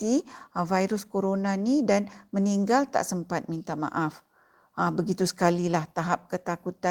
ah, virus corona ni dan meninggal tak sempat minta maaf. Ha, begitu lah tahap ketakutan